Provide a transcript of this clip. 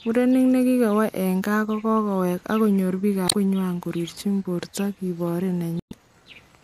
Murenik nekikowo eng ga kokowek akonyor bikap konywan korirchin borto kebore nenyin.